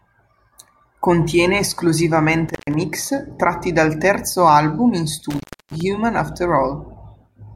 Contiene esclusivamente remix tratti dal terzo album in studio "Human After All".